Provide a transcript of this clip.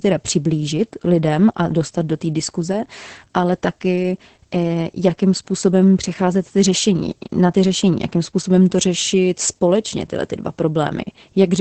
teda přiblížit lidem a dostat do té diskuze, ale taky eh, jakým způsobem přecházet ty řešení, na ty řešení, jakým způsobem to řešit společně tyhle ty dva problémy. Jak